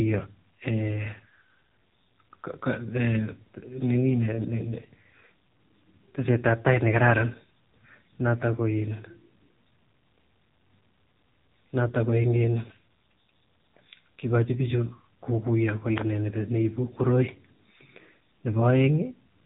[um]nini nekararan. Noton koin , noto koin kikochi bichu kokuyo kole nee neibu koroi nebo aeng